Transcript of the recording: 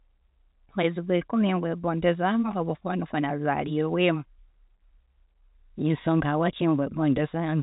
omwezi gwikumi ngwegondezaamu habwokuba nigwe nazaariirwemu, niyo ensonga habwaaki ngwegondezaamu.